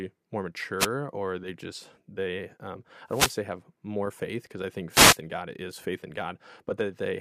more mature or they just, they, um, I don't want to say have more faith because I think faith in God is faith in God, but that they